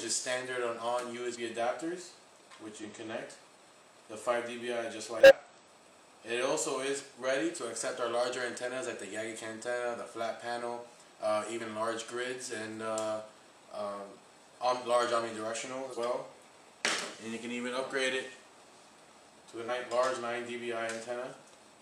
is standard on all USB adapters, which can connect. The 5 dBi just like that. It also is ready to accept our larger antennas like the Yagi antenna, the flat panel, uh, even large grids and uh, um, large omnidirectional well. And you can even upgrade it to a nine, large 9 dBi antenna.